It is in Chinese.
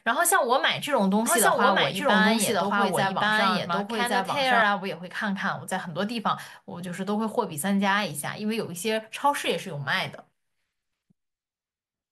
然后像我买这种东西的话，我一般也都会在网上什么 Canatair 啊，我也会看看，我在很多地方我就是都会货比三家一下，因为有一些超市也是有卖的，